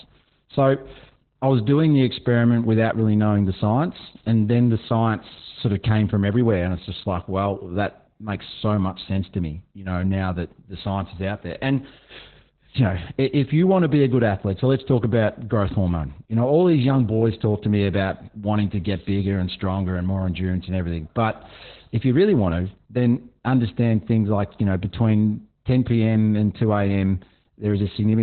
So I was doing the experiment without really knowing the science, and then the science sort of came from everywhere, and it's just like, well, that makes so much sense to me, you know, now that the science is out there. And you know, if you want to be a good athlete, so let's talk about growth hormone. You know, all these young boys talk to me about wanting to get bigger and stronger and more endurance and everything. But if you really want to, then understand things like, you know, between 10 p.m. and 2 a.m., there is a significant